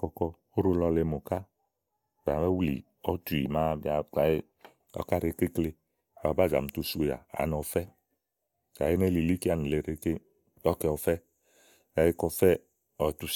kɔ kɔ óɖo lɔ lèe mò bàá wulì bɔ̀túì màa kàyi ɔwɔ ká ɖèé ke ikle, ɔwɔ bá zàa mi tu si ùyà ani ɔfɛ́. kayi éné lili íkeanì le ɖèé ke. kɔ̀ ke ɔfɛ́, kayi èé ke ɔfɛ́ɛ̀ ɔwɔ tu